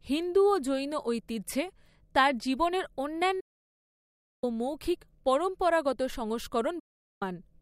হিন্দু ও জৈন ঐতিহ্যে তার জীবনের অন্যান্য মৌখিক পরম্পরাগত সংস্করণ